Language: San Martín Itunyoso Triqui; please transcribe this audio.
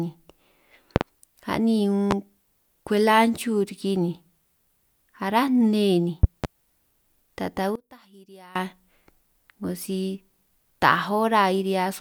ni a'nin unn, kwej lanchu riki ni ará nne ni ta ta utaj iri'hia 'ngo si taaj hora irihia